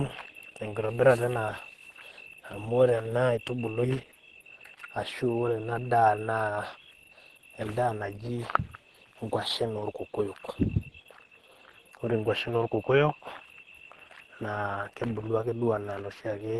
enkitobirata ena amu ore ena aitubului ashu ore enadaa naa endaa naji nkuashin orkokoyok. Ore nkuashin orkokoyok naa kebulu ake duo anaa noshiakee